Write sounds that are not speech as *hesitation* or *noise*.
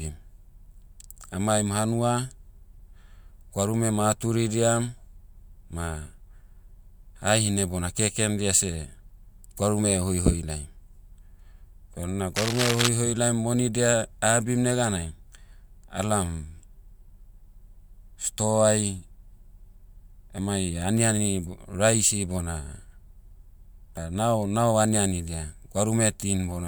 Amaim hanua, gwarume ma a'turidiam, ma, hahine bona kekendia seh, gwarume *hesitation* hoihoi laim. Benuna gwarume *hesitation* hoihoi laim monidia ah abim neganai, alaom, stoai, emai aniani bo- raisi bona, da nao- nao anianidia. Gwarume tin bona